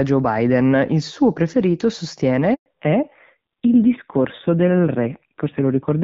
Joe Biden, il suo preferito sostiene è Il discorso del re. Forse lo ricorderete,